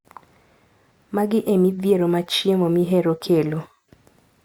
Magi emidhiero ma chiemo mihero kelo.